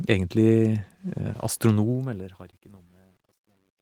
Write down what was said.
egentlig astronom eller har ikke noe med astronomi å gjøre som